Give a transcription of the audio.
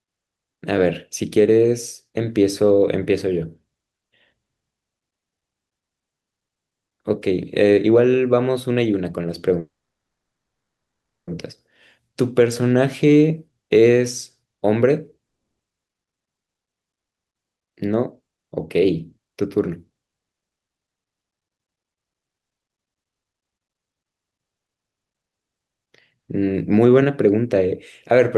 A ver, si quieres, empiezo, empiezo yo. Ok, eh, igual vamos una y una con las preguntas. ¿Tu personaje es hombre? No. Ok, tu turno. Mm, muy buena pregunta, eh. A ver, pero